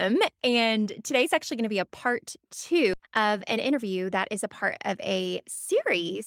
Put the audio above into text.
And today's actually going to be a part two of an interview that is a part of a series